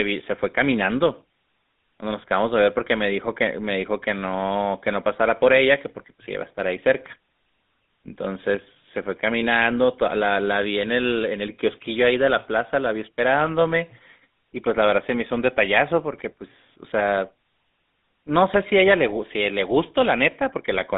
vi- se fue caminando cuando nos acabamos de ver porque me dijo que me dijo que no que no pasara por ella, que porque pues ella va a estar ahí cerca. Entonces se fue caminando, to- la, la vi en el, en el kiosquillo ahí de la plaza, la vi esperándome. Y pues la verdad se me hizo un detallazo porque pues, o sea, No sé si ella le, gu- si le gustó, la neta, porque la